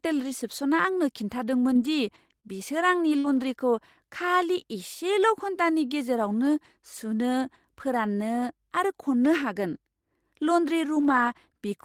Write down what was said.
Hotel रिसेप्शना आंनो खिन्थादोंमोन दि बिसोर आंनि लन्ड्रीखौ खालि एसेल' घन्टानि गेजेरावनो सुनो, फोराननो आरो खन्नो हागोन। लन्ड्री रुमआ बिखौ